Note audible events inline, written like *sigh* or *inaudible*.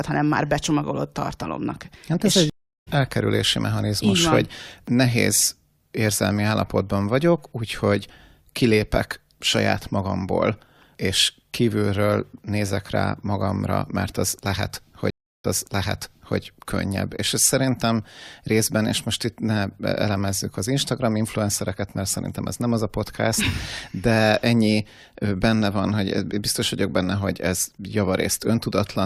hanem már becsomagolod tartalomnak. Hát ez És... egy elkerülési mechanizmus, hogy nehéz érzelmi állapotban vagyok, úgyhogy kilépek saját magamból, és kívülről nézek rá magamra, mert az lehet hogy könnyebb. És ez szerintem részben, és most itt ne elemezzük az Instagram influencereket, mert szerintem ez nem az a podcast, *laughs* de ennyi benne van, hogy biztos vagyok benne, hogy ez javarészt öntudatlan